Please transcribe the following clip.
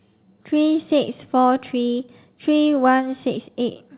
three six four three three one six eight